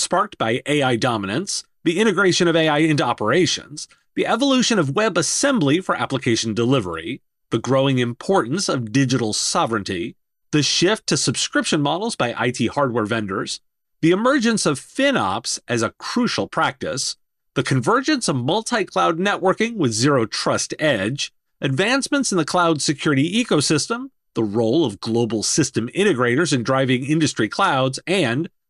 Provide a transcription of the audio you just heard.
sparked by AI dominance, the integration of AI into operations, the evolution of WebAssembly for application delivery, the growing importance of digital sovereignty, the shift to subscription models by IT hardware vendors, the emergence of FinOps as a crucial practice, the convergence of multi cloud networking with zero trust edge, Advancements in the cloud security ecosystem, the role of global system integrators in driving industry clouds, and